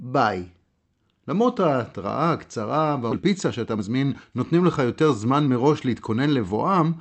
ביי. למרות ההתראה הקצרה פיצה שאתה מזמין נותנים לך יותר זמן מראש להתכונן לבואם,